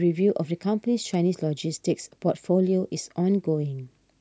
review of the company's Chinese logistics portfolio is ongoing